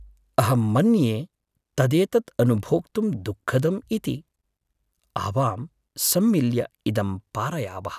अहं मन्ये तदेतत् अनुभोक्तुं दुःखदम् इति! आवां सम्मिल्य इदं पारयावः।